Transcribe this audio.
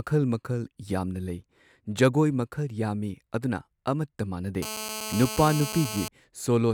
ꯃꯈꯜ ꯃꯈꯜ ꯌꯥꯝꯅ ꯂꯩ꯫ ꯖꯒꯣꯏ ꯃꯈꯜ ꯌꯥꯝꯃꯤ ꯑꯗꯨꯅ ꯑꯃꯠꯇ ꯃꯥꯟꯅꯗꯦ ꯅꯨꯄꯥ ꯅꯨꯄꯤꯒꯤ ꯁꯣꯂꯣ